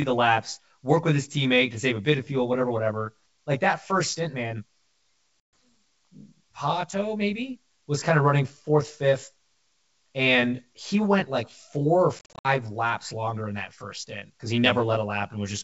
the laps, work with his teammate to save a bit of fuel, whatever, whatever. Like that first stint, man, Pato maybe was kind of running fourth, fifth, and he went like four or five laps longer in that first stint because he never let a lap and was just